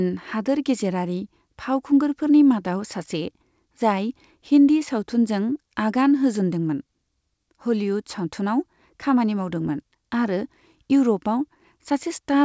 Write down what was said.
हादोर गेजेरारि फावखुंगुरफोरनि मादाव सासे, जाय हिन्दी सावथुनजों आगान होजनदोंमोन, हलीवुड सावथुनआव खामानि मावदोंमोन आरो इउर'पआव सासे स्टार